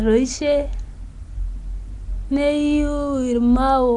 natoishe neiu irmao